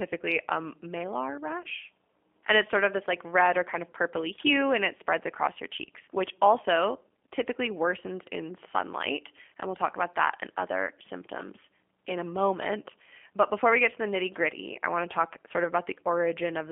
scientifically a um, malar rash. And it's sort of this like red or kind of purpley hue, and it spreads across your cheeks, which also typically worsens in sunlight. And we'll talk about that and other symptoms in a moment. But before we get to the nitty gritty, I want to talk sort of about the origin of